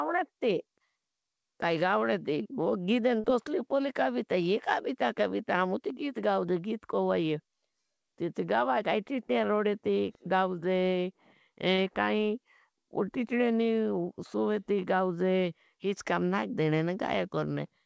गावने थे, काई गावने थे, गीदन तोसली पोले कविता, ये कविता कविता, हमों ती गीद गावजे, गीद को वाई है। ती गावने थे, काई गावने थे। ती गावने थे, काई गावने थे, गीदन तोसली पोले कविता, ये कविता कविता, हमों ती गीद गावजे, गीद को वाई है। ती गावने थे,